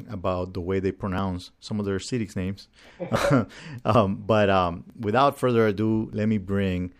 about the way they pronounce some of their cities names. um, but um, without further ado, let me bring